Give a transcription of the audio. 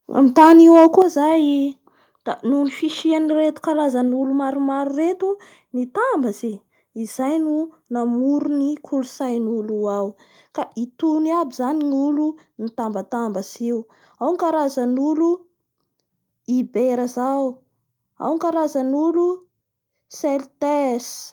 Kimchi io zany da hany malaza amindreo agny da ao avao koa i boky, itoy koa zany da hany amin'ny sisindala